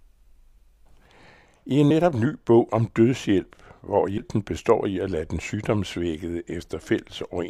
I en netop ny bog om dødshjælp, hvor hjælpen består i at lade den sygdomsvækkede efter fælles